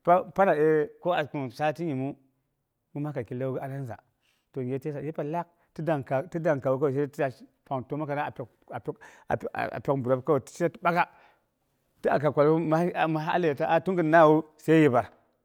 pana pan eee ko aku sati nyime gi ami kəi ki lau aniza to yepang laak ti dangkawu da dei shi pang təomoa apyok buran kowai ti shi ti bak'a tin aka kwalu maah hin laita, abtigətnawu sai